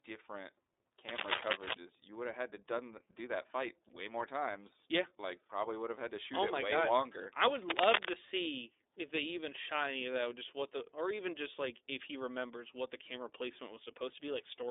different camera coverages, you would have had to done do that fight way more times. Yeah. Like probably would have had to shoot oh it way God. longer. I would love to see if they even shot any of that, just what the, or even just like if he remembers what the camera placement was supposed to be, like